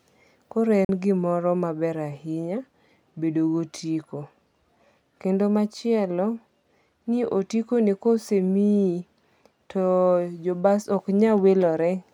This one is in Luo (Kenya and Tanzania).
Koro en gimoro maber ahinya bedo gi otiko. Kendo machielo ni otiko ni kosemiyi to jo bas ok nyawilore